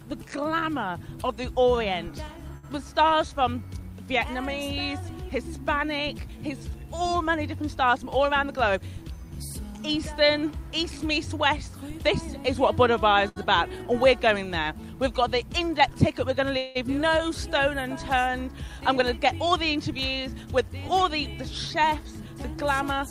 the glamour of the Orient with stars from Vietnamese, Hispanic, his all many different stars from all around the globe. Eastern, East meets West. This is what Buddha Bar is about, and we're going there. We've got the in depth ticket, we're going to leave no stone unturned. I'm going to get all the interviews with all the, the chefs, the glamour,